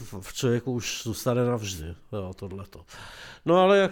v člověku už zůstane navždy, jo, tohleto. No ale jak